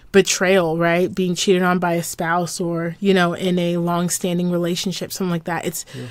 betrayal, right? Being cheated on by a spouse or, you know, in a long standing relationship, something like that. It's yeah.